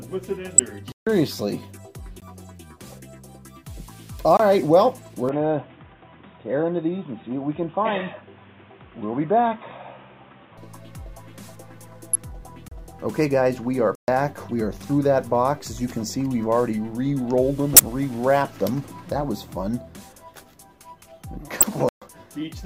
What's an ender? Again? Seriously. All right, well, we're going to tear into these and see what we can find. we'll be back. Okay, guys, we are back. We are through that box. As you can see, we've already re-rolled them and re-wrapped them. That was fun each